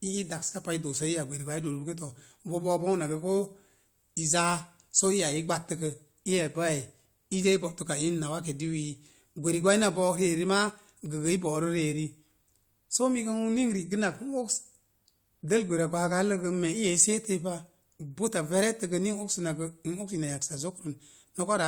i ii dakska pa, i doosə iya gweri gwa'ai i doo bonge to, bo bo̱ okbon una gə koo i zaa, soo iya eyi i gbattəkə, iya baiyai i zaa go təkə a iin ná waka diwiyi. Gwerigwa ina bo̱'o̱k ri'eri maa gə gi i bo̱'rə ri'eri. Soo mii gə ni n ri'gənak noks dəl gwera gwagaaləgə n me̱e̱ iya i pa, buta veretta gə ni a oksənakgə n oks ina yaksa zokrən no̱k ara